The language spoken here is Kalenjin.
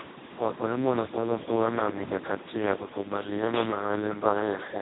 Wakulima wanapaswa kuwa na mikakati ya kukabiliana na hali mbaya ya hewa.